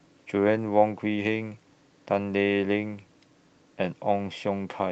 Joanna Wong Quee Heng Tan Lee Leng and Ong Siong Kai